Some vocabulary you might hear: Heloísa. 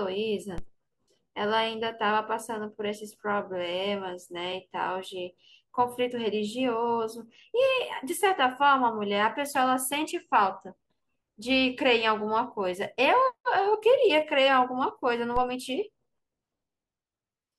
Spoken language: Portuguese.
Heloísa, ela ainda estava passando por esses problemas, né, e tal, de conflito religioso. E, de certa forma, mulher, a pessoa ela sente falta de crer em alguma coisa. Eu, eu queria crer em alguma coisa, não vou mentir.